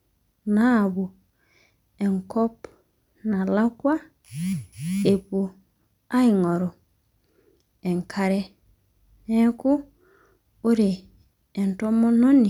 naapuo enkop nalakua epuo aing'oru enkare. Neeku ore entomononi